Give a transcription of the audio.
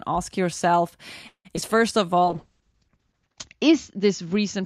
ask yourself is first of all, is this reason